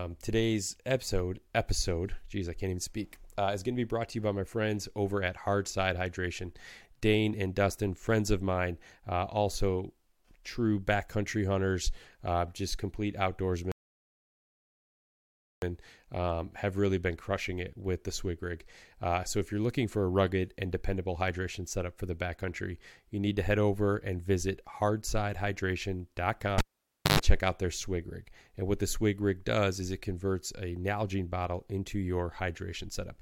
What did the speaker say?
Um, today's episode episode. Geez, I can't even speak uh, is going to be brought to you by my friends over at Hardside Hydration. Dane and Dustin, friends of mine, uh, also true backcountry hunters, uh, just complete outdoorsmen, um, have really been crushing it with the swig rig. Uh, so if you're looking for a rugged and dependable hydration setup for the backcountry, you need to head over and visit hardsidehydration.com check out their swig rig. And what the swig rig does is it converts a Nalgene bottle into your hydration setup.